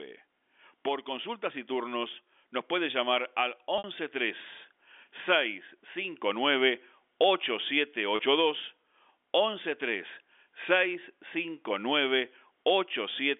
Por consultas y turnos, nos puede llamar al 113 659 8782 113 659